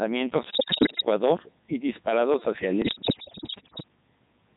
lanzamiento cerca del Ecuador y disparados hacia el Este.